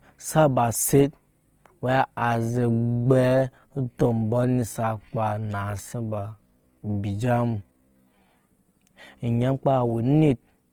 sa ba set ya aze gbɛp ootɔmɔ ni sa kpaa naa se ba ejija mu onyamkpa awe onit